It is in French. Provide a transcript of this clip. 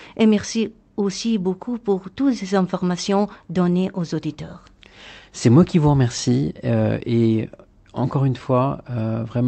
et merci aussi beaucoup pour toutes ces informations données aux auditeurs. C'est moi qui vous remercie euh, et encore une fois, euh, vraiment,